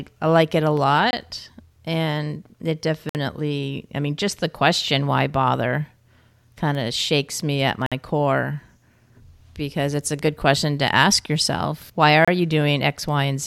I like it a lot. And it definitely, I mean, just the question, why bother, kind of shakes me at my core because it's a good question to ask yourself. Why are you doing X, Y, and